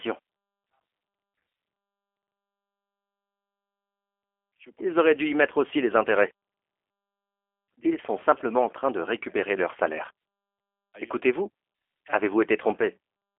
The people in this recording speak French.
Ils auraient dû y mettre aussi les intérêts. Ils sont simplement en train de récupérer leur salaire. Écoutez-vous, avez-vous été trompé